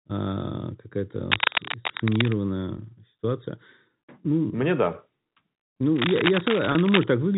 а, какая-то сценированная ситуация. Ну, Мне да. Ну, я, я согласен. Оно может так выглядеть.